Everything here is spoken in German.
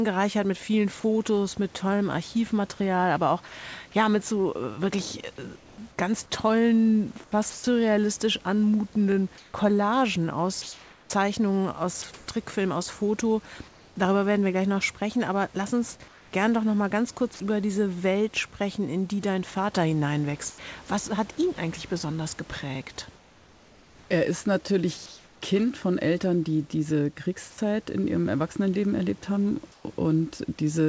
angereichert mit vielen Fotos, mit tollem Archivmaterial, aber auch ja mit so äh, wirklich äh, ganz tollen, fast surrealistisch anmutenden Collagen aus Zeichnungen, aus Trickfilm, aus Foto. Darüber werden wir gleich noch sprechen, aber lass uns gern doch noch mal ganz kurz über diese Welt sprechen, in die dein Vater hineinwächst. Was hat ihn eigentlich besonders geprägt? Er ist natürlich Kind von Eltern, die diese Kriegszeit in ihrem Erwachsenenleben erlebt haben. Und diese